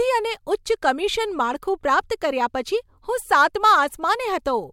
અને ઉચ્ચ કમિશન માળખું પ્રાપ્ત કર્યા પછી, હું સાતમા આસમાને હતો.